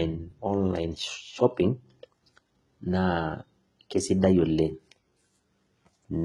online shopping na Kesidai oleng